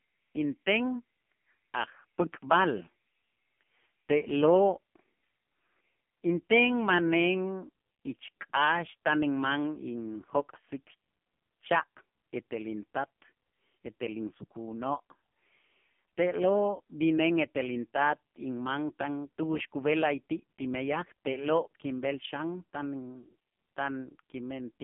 inten ajpäk'b'al te'lo' inten maneen ich k'aax tan inman injok'sik cha' etel intat, etel insuku'unoo' te'lo' b'ineen etel intat inman tan tu'ux kub'el la'ayti' ti meyaj te'lo' kinb'el xan tan in tan kimentik